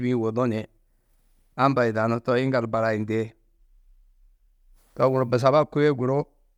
tîbi-ĩ wudu ni amba yidanú toi yiŋgaldu barayindi. To gunú busaba kôe guru